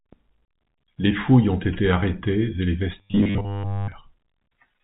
Les fouilles ont été arrêtées et les vestiges recouverts.